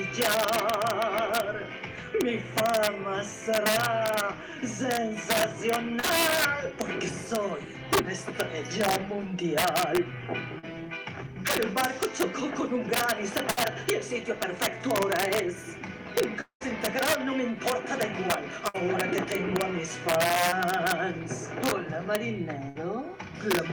brillar. Mi fama será sensacional porque soy una estrella mundial. El barco chocó con un gran iceberg y el sitio perfecto ahora es... Un integral no me importa da igual, ahora que tengo a mis fans. Hola, marinero.